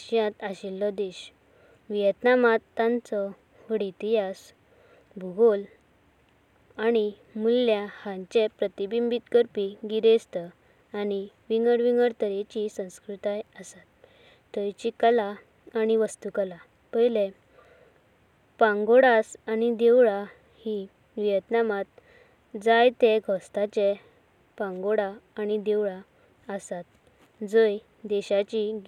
आशियांत आशील्लो देश वियेतनामांत तांचो वड इतिहास। भौगोलिक आनी मुल्यां हांचें प्रतिबिंबित करापी गिरेश्ता आनी विंगडा विंगडा प्रकाराची संस्कृता आसा। थयाची कला आनी वस्तुकला। पगोडा आनी देवालां वियेतनामांत जायंतें गोष्ठाचें पगोडा आनी देवालां असात। जण्या देशाचें